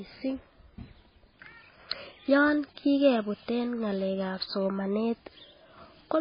missing. Yon kikeput en ngalekab somanet